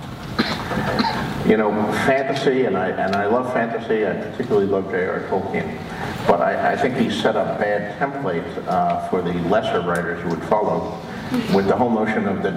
you know, fantasy, and I, and I love fantasy. I particularly love J.R. Tolkien. But I, I think he set up bad templates uh, for the lesser writers who would follow with the whole notion of the